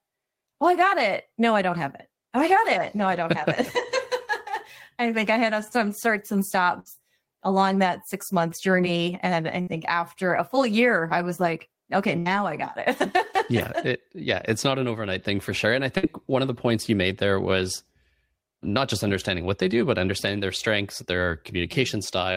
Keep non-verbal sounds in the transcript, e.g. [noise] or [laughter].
oh, I got it. No, I don't have it. Oh, I got it. No, I don't have it. [laughs] I think I had some starts and stops along that six months journey. And I think after a full year, I was like, okay, now I got it. [laughs] yeah. It, yeah. It's not an overnight thing for sure. And I think one of the points you made there was not just understanding what they do, but understanding their strengths, their communication style,